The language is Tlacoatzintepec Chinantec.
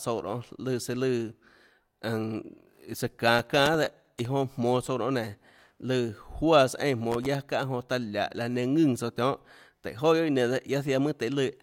tsouã nonê lùã søã lùã ønmå tsøã çanå çanâ dehâ iã jonã monå tsouã nonê nénã lùãjuáã tsøã eínã jmonå guiaã çánhã jonã taã liáhå laã nenã ðùnã tsouã nénâ tùhå joà guiohà nenã dehâ ziaã mønâ tøhê lùã